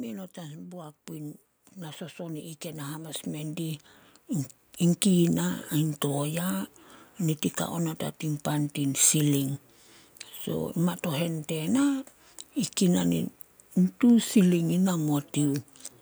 not a boak pui na soson i ih ke na amanas mendih, in kina ain toea. Nit i ka onot a tin pan tin siling. So, in matohen tena i kinan in tu siling i namot yuh.